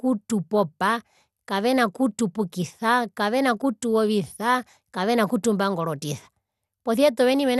kavena kutupukisa kavena kutuuovisa kavena kutumbangorotisa posia ete oveni mena